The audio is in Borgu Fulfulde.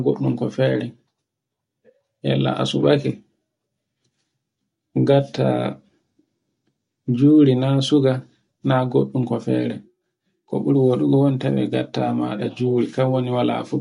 gottum ko fere yalla a subake, ngatta juri na suga, na goɗɗum no fere,. Ko ɓuri wodugo won tawe gatta maɗa juri, kan woni wala fu to